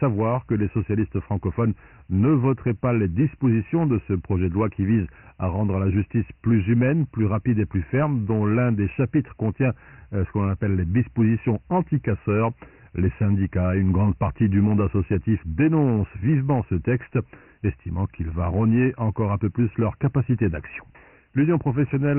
savoir que les socialistes francophones ne voteraient pas les dispositions de ce projet de loi qui vise à rendre la justice plus humaine, plus rapide et plus ferme, dont l'un des chapitres contient euh, ce qu'on appelle les dispositions anti-casseurs. Les syndicats et une grande partie du monde associatif dénoncent vivement ce texte, estimant qu'il va rogner encore un peu plus leur capacité d'action. L'Union professionnelle